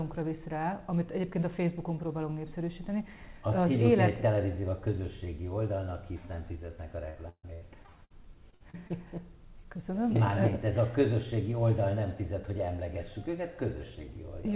visz rá, amit egyébként a Facebookon próbálunk népszerűsíteni. Azt az élet... egy televízió a közösségi oldalnak, hisz nem fizetnek a reklámért. Köszönöm. Mármint ez a közösségi oldal nem fizet, hogy emlegessük őket, közösségi oldal. Jó,